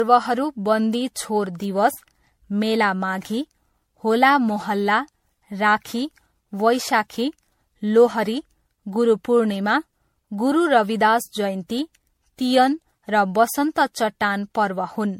पर्वहरू बन्दी छोर दिवस, मेला माघी, होला मोहल्ला, राखी, वैशाखी, लोहरी, गुरुपुर्णिमा, गुरु रविदास जयन्ती, तियन र बसन्त चट्टान पर्व हुन्।